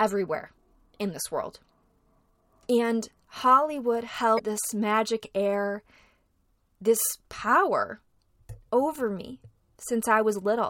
everywhere in this world. And Hollywood held this magic air, this power over me since I was little.